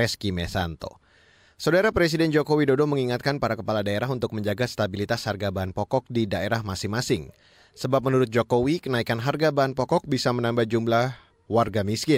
Reski Mesanto. Saudara Presiden Joko Widodo mengingatkan para kepala daerah untuk menjaga stabilitas harga bahan pokok di daerah masing-masing. Sebab menurut Jokowi, kenaikan harga bahan pokok bisa menambah jumlah warga miskin.